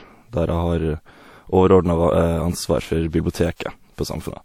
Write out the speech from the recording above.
Der jeg har overordnet va ansvar for biblioteket på Samfundet.